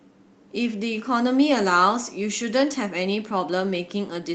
if the economy allows you shouldn't have any problem making a